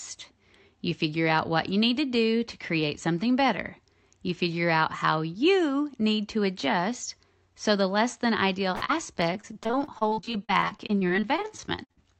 You figure out what you need to do to create something better. You figure out how you need to adjust so the less than ideal aspects don't hold you back in your advancement.